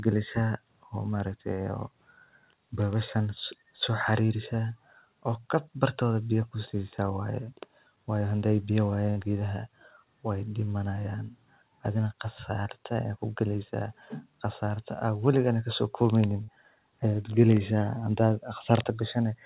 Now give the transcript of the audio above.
galisa oo maaragte beebashan soo xariirisa oo bartoodha biya kusissa waayo hadey biyo wayaan geedhaha wey dimanaayn adhigana qasaarto ayaad kugaleysa qasaarto aad waligaana kasookobmeynin ayaad galeysa hadaad qasaarto gasha neh